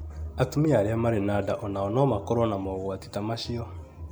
Atumia arĩa marĩ na nda o nao no makorũo na mogwati ta macio.